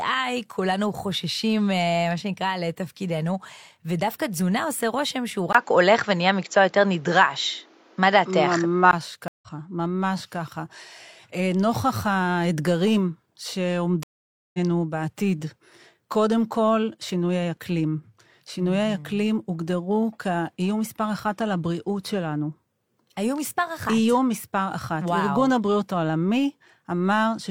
כולנו חוששים, אה, מה שנקרא, לתפקידנו, ודווקא תזונה עושה רושם שהוא רק הולך ונהיה מקצוע יותר נדרש. מה דעתך? ממש ככה, ממש ככה. אה, נוכח האתגרים שעומדים בפנינו בעתיד, קודם כל, שינוי אקלים. שינויי mm. אקלים הוגדרו כאיום מספר אחת על הבריאות שלנו. היו מספר אחת. איום מספר אחת. וואו. ארגון הבריאות העולמי אמר